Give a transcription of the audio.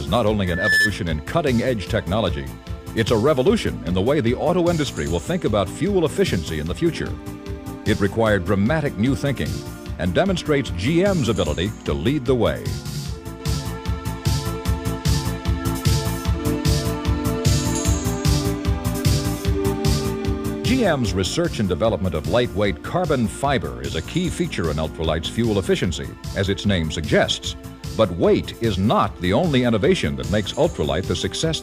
is not only an evolution in cutting edge technology, it's a revolution in the way the auto industry will think about fuel efficiency in the future. It required dramatic new thinking and demonstrates GM's ability to lead the way. GM's research and development of lightweight carbon fiber is a key feature in Ultralite's fuel efficiency, as its name suggests. But weight is not the only innovation that makes Ultralite the success